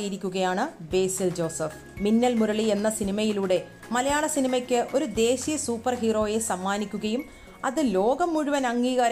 മാറിയിരിക്കുകയാണ് ബേസിൽ ജോസഫ് മിന്നൽ മുരളി എന്ന സിനിമയിലൂടെ മലയാള സിനിമയ്ക്ക് ഒരു ദേശീയ സൂപ്പർ ഹീറോയെ സമ്മാനിക്കുകയും അത് ലോകം മുഴുവൻ അംഗീകാരങ്ങൾ